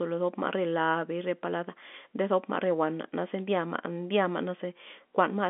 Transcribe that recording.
lo zop ma' re la ba' re palad nde zop ma re jwa'n, naze ndya ma' ndya ma'ze nkuan ma'